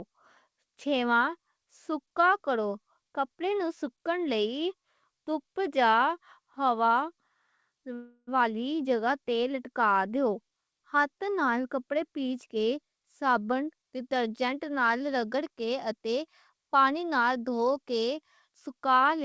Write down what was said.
چھےواں، سکا کرو۔ کپڑے نوں سُکّن لئی دھوپ یا ہوا والی جگہ تے لٹکا دو۔ ہتھ نال کپڑے پِیچھ کے، صابن، ڈٹرجنٹ نال رگڑ کے تے پانی نال دھو کے سکا